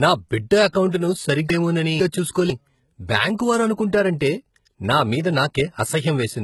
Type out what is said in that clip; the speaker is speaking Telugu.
నా బిడ్డ ఎకౌంటును సరిగ్గా చూసుకోలేమోనని బ్యాంకు వారు అనుకుంటారంటే నా మీద నాకే అసహ్యం వేసింది.